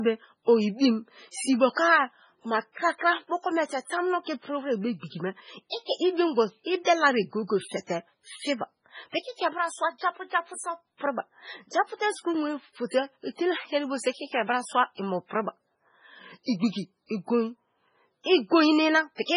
be o ibim, si boko kuma krakra boko me te tamunobe ke ipiri were be igbigi me ike i biongbo i beleri ye goye-goye fete fiba ike brasua vapu-japu so priba japu te school mu apu etela iyeribo so ike bra sua inbo priba igbigi, igoin igoin ni na piki